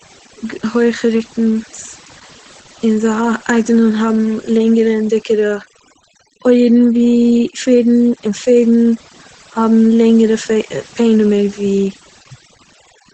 ג- הויכע רוקן'ס און זיי הא אייזל'ן האבן לענגערע און דיקערע אויערן ווי פערד'ן און פערד'ן האבן לענגערע פענעמער ווי